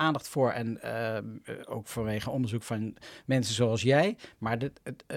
aandacht voor. En uh, ook vanwege onderzoek van mensen zoals jij. Maar de,